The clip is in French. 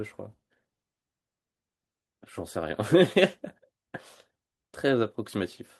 je crois. J'en sais rien. Très approximatif.